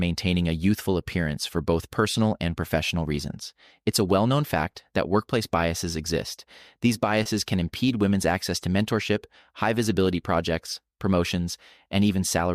maintaining a youthful appearance for both personal and professional reasons. It's a well known fact that workplace biases exist. These biases can impede women's access to mentorship, high visibility projects, promotions, and even salary